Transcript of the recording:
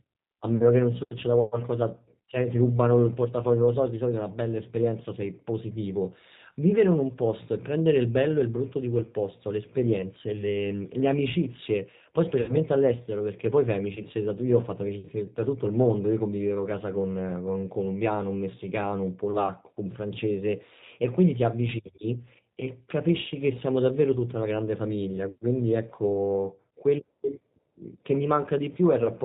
a meno che non succeda qualcosa, ti, ti rubano il portafoglio, non lo so, di solito è una bella esperienza, sei positivo. Vivere in un posto e prendere il bello e il brutto di quel posto, le esperienze, le, le amicizie, poi specialmente all'estero, perché poi fai amicizie da... Io ho fatto amicizie da tutto il mondo, io convivevo a casa con, con un colombiano, un messicano, un polacco, un francese, e quindi ti avvicini. E capisci che siamo davvero tutta una grande famiglia, quindi ecco, quello che che mi manca di più è il rapporto